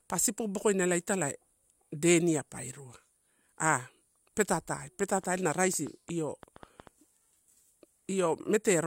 pa sipo bokoina italai denia pa irua. Ah petatai petata ena raisi io io mete